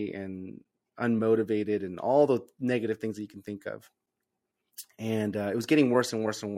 and unmotivated and all the negative things that you can think of and uh, it was getting worse and worse and